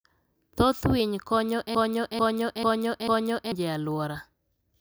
Thoth winy konyo e e alwora.